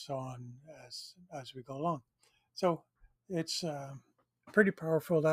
so on as as we go along so it's uh, pretty powerful that